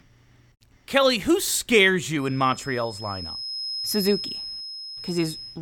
Kelly, who scares you in Montreal's lineup? Suzuki because he's